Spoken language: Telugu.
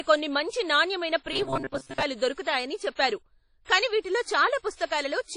కొన్ని మంచి నాణ్యమైన ప్రీ ఓన్డ్ పుస్తకాలు దొరుకుతాయని చెప్పారు, కానీ వీటిలో చాలా పుస్తకాలలో